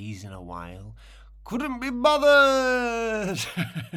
these in a while. Couldn't be bothered!